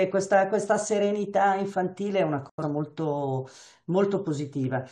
questa, questa serenità infantile è una cosa molto, molto positiva.